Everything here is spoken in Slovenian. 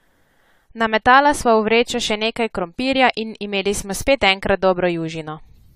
Nametala sva v vrečo še nekaj krompirja, in imeli smo spet enkrat dobro južino!